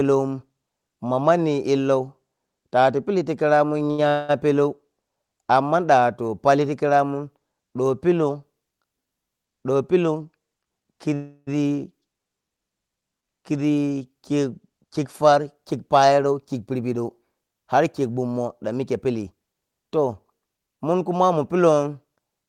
pelou’in ma manni illou ta waru piliti liramun nya pelow amman ɗan watu pali ti kiramun ɗon piluu ɗon piluu kizi kizi kik far, kik payrow, kik pirpidou har kik gummo ɗan mike pili toh mun kuma mun pilou